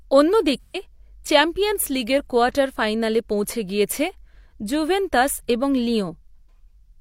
অন্য দিকে চ্যাম্পিয়ন্স লিগের কোয়ার্টার ফাইনালে পৌঁছে গিয়েছে, জুভেন্তাস, এবং লিয়ঁ